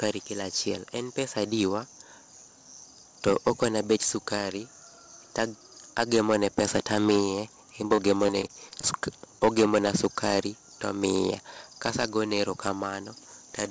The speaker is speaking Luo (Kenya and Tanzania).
skari kilo achiel, en pesadiwa? To okona bech sukari, to agemone pesa tamiye embe ogemona sukari tomiya, kaso agone erokamano